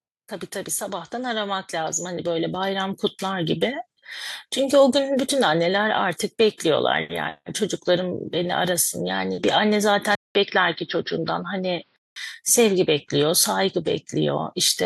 Tabii tabii sabahtan aramak lazım. Hani böyle bayram kutlar gibi. Çünkü o gün bütün anneler artık bekliyorlar yani. Çocuklarım beni arasın. Yani bir anne zaten ne bekler ki çocuğundan? Hani sevgi bekliyor, saygı bekliyor, işte